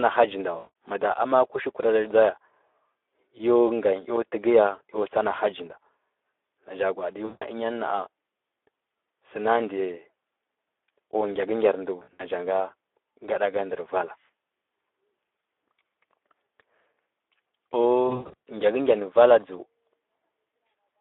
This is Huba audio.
hagi nda mada amani kush kura cha tsaya yo ganyi yo təkəya co tsana nda na cha gwa, ati enyan nna, a səna ndəya ku gyakəgyar ndəu na cha nga ku gyakəgyar